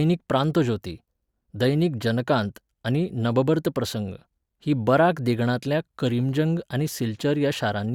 दैनिक प्रांतोज्योती, दैनिक जनकांत आनी नबबर्त प्रसंग हीं बराक देगणांतल्या करीमगंज आनी सिलचर ह्या शारांनी